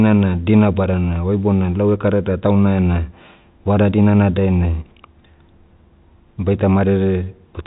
na dina badana. Oi bona lau ekarada tauna ena, vara dinana dainai, baita marere, baita